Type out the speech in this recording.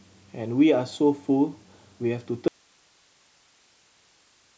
and we are so full we have to turn